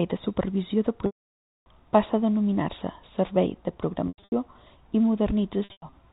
de Supervisió de passa a denominar-se Servei de Programació i Modernització.